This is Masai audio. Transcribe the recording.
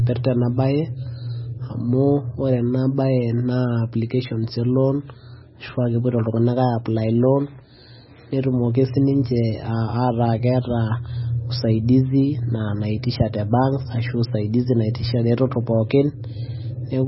naipirta enabae, amu ore enabae na application elon, ashua kepoito iltung'anak ai apply loan, netumoki sininche ataa keeta usaidizi ina naitisha te banks ashu, usaidizi naitisha ereteto pookin. Neeku